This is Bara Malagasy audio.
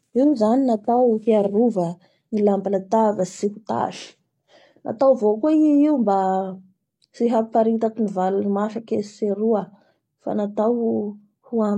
Io zany natao hiarova ny lamba atabatsy tsy ho tasy, natao avao koa i io mba tsy hampiparitaky ny vary masaky etsy sy aroa fa natao hoampy